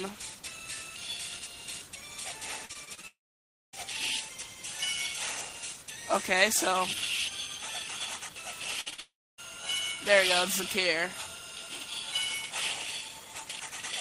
Okay, so... There we go, it's the care.